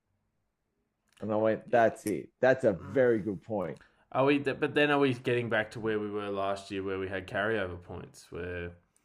And I went, that's it. That's a mm. very good point. Are we? But then are we getting back to where we were last year, where we had carryover points, where